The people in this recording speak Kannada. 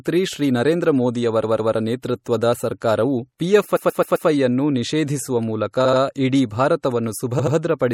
ಶ್ರೀ ನರೇಂದ್ರ ಮೋದಿಯವರ ನೇತೃತ್ವದ ಸರ್ಕಾರವು ಪಿಎಫ್ ಐಅನ್ನು ನಿಷೇಧಿಸುವ ಮೂಲಕ ಇಡೀ ಭಾರತವನ್ನು ಸುಭದ್ರಪಡಿಸಿದೆ